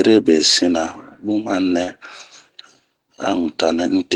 be sina ,bun ma mɛ a un tani unte.